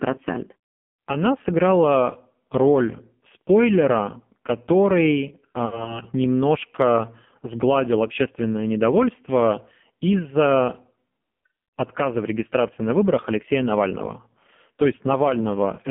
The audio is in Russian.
процент. Она сыграла роль спойлера, который немножко сгладил общественное недовольство из-за отказа в регистрации на выборах Алексея Навального. То есть Навального,